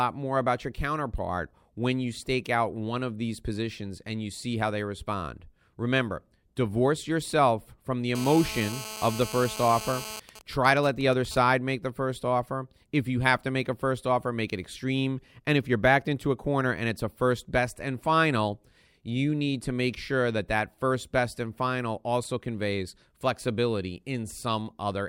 lot more about your counterpart when you stake out one of these positions and you see how they respond. Remember, divorce yourself from the emotion of the first offer. Try to let the other side make the first offer. If you have to make a first offer, make it extreme. And if you're backed into a corner and it's a first, best, and final, you need to make sure that that first, best, and final also conveys flexibility in some other